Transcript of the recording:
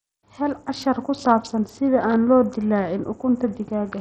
Hel cashar ku saabsan sida aan loo dillaacin ukunta digaagga.